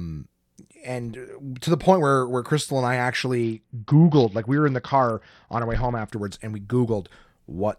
Um, and uh, to the point where where Crystal and I actually Googled, like we were in the car on our way home afterwards, and we Googled what